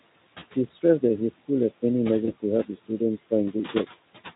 he stressed that his school has many measures to help its students find good jobs